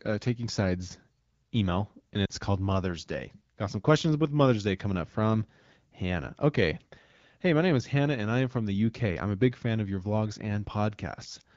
uh, Taking Sides email, and it's called Mother's Day. Got some questions with Mother's Day coming up from Hannah. Okay. Hey, my name is Hannah, and I am from the UK. I'm a big fan of your vlogs and podcasts.